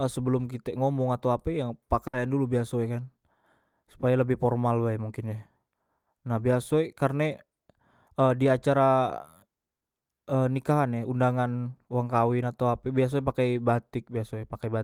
sebelom kitek ngomong atau ape yang pakaian dulu biasoe kan supaya lebih pormal bae mungkin e nah biasoe karnek e diacara e nikahan e undangan wong kawen atau ape biasonyo pake batek biasonyo pake